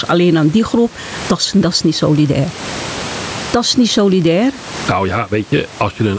alleen aan die groep, dat is, dat is niet solidair. Dat is niet solidair. Nou ja, weet je, als je een,